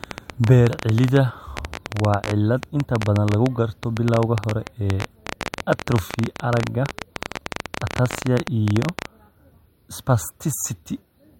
Behr cilada waa cillad inta badan lagu garto bilowga hore ee atrophy aragga, ataxia, iyo spasticity.